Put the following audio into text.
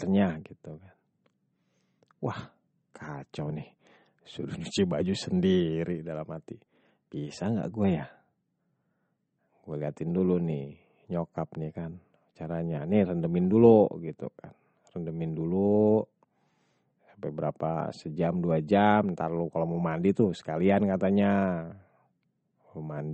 bayarnya gitu kan wah, kacau nih sudah nyuci baju sendiri dalam hati bisa gak gue ya gue liatin dulu nih, nyokapnya kan caranya, nih rendemin dulu gitu kan, rendemin dulu sampai berapa, sejam, dua jam ntar lu kalo mau mandi tuh sekalian katanya lu